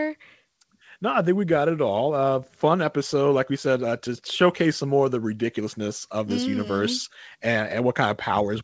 No, I think we got it all. Uh, fun episode, like we said, uh, to showcase some more of the ridiculousness of this mm. universe and, and what kind of powers